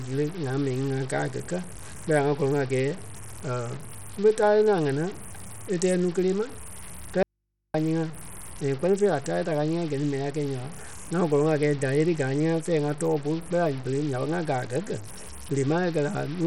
zêre ŋa mɛni ŋí ŋaa káa gɛ kɛ̀ kpɛɛ la ŋa gɔlɔŋ a gɛɛ ḿve táre ni a ŋanaa e tɛɛ nuu kélee ma kɛ́lɛ káa ńyee-ŋa and kpɛ́ni fêi la táre ta káa ńyee-ŋa gɛ ni mɛni a kɛ̂i nya ɓa ŋa gɔlɔŋ a gɛɛ dáre ti gaa ńyee-ŋa fɛ̂ɛ ŋa too bôlu kpɛɛ la berei nya ɓé ŋa gaa gɛ́ gɛ. Berei mȧŋ e kɛ̀ la a nuu